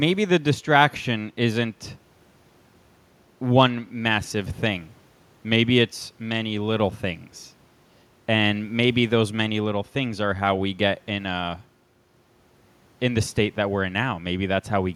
maybe the distraction isn't one massive thing. Maybe it's many little things. And maybe those many little things are how we get in a in the state that we're in now. Maybe that's how we